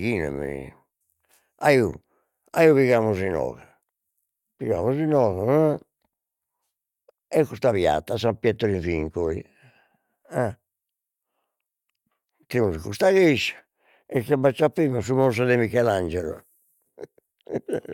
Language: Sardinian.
tirighinos ajo ajo pigamus inoghe pigamus inoghe e custa piatta San Pietro in Vincoli a custa chescia e chie b'acciappemus. Su corso de Michelangelo